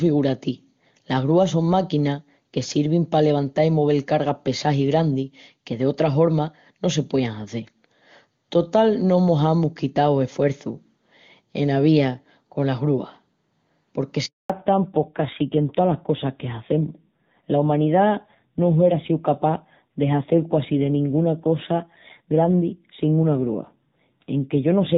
figura-ti. Las grúas son máquinas sencialis que sirvin pa alevantal i movel cargas pesás i grandis que d'otra horma no se poían hazel. Total no mos amus quitau d'eshuerçus ena vida sconas grúas porque se gastan pos quasi qu'en tolas cosas que hazemus. La umanidá no huera síu escapás de hazel quasi que denguna cosa grandi sin una grúa enque yo no sé